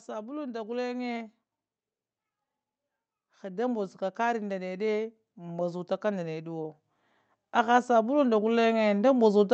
sabulu gullen nda mbozka karri ndanede mbuzakaka ndanede wo aha sabulu nda gullen da mbazutaka